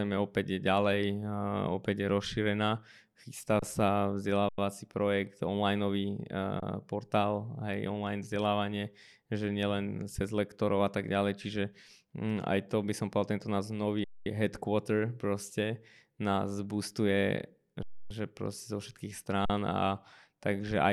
opäť je ďalej, uh, opäť je rozšírená chystá sa vzdelávací projekt, online uh, eh, portál, aj online vzdelávanie, že nielen cez lektorov a tak ďalej, čiže um, aj to by som povedal, tento nás nový headquarter proste nás boostuje, že proste zo všetkých strán a takže aj